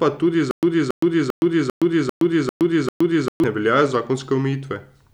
tudi ne veljajo zakonske omejitve.